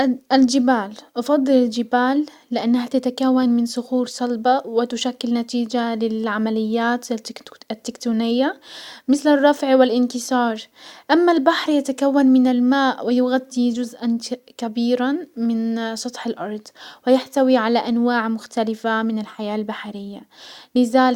ال-الجبال افضل الجبال، لانها تتكون من صخور صلبة وتشكل نتيجة للعمليات التكتونية مسل الرفع والانكسار، اما البحر يتكون من الماء ويغطي جزءا كبيرا من سطح الارض ويحتوي على انواع مختلفة من الحياة البحرية، لزلك